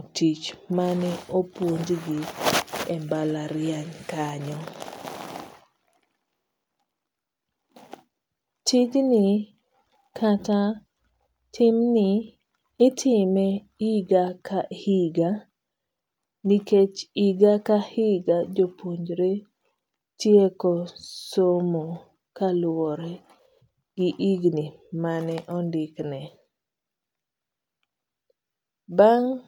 tich mane opuonjgi e mbalariany kanyo. Tijni kata timni itime higa ka higa nikech higa ka higa jopuonjre tieko somo kaluwore gi higni mane ondikne. Bang'